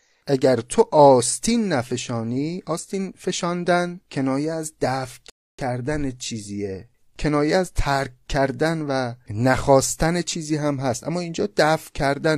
اگر تو آستین نفشانی آستین فشاندن کنایه از دفع کردن چیزیه کنایه از ترک کردن و نخواستن چیزی هم هست اما اینجا دفع کردنه